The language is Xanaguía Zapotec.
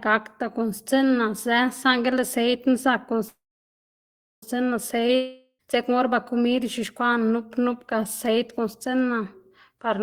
gakda guꞌnnstsiꞌnná zë, saꞌngl seitna zak guꞌnnsstsiꞌnná seit dzekna or ba kumid ix̱uxkwaꞌná nup nupga seit guꞌnnstsiꞌnná par naꞌ x̱iy zë nak gunu